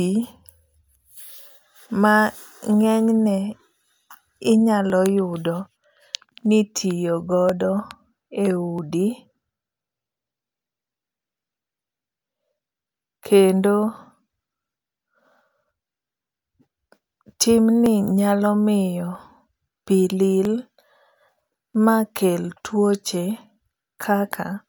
ma ng'enyne inyalo yudo nitiyogodo e udi. Kendo timni nyalo miyo pi lil ma kel tuoche kaka